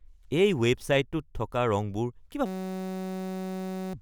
এই ৱেবছাইটটোত থকা ৰঙবোৰ কিবা